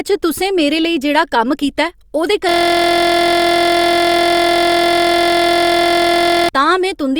च तुसें मेरे लेई जेह्ड़ा कम्म कीता ऐ ओह्दे तां में तुं'दी